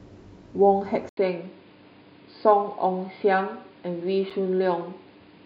Wong Heck Sing Song Ong Siang and Wee Shoo Leong